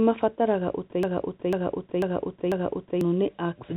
mabataraga ũteithio mũno nĩ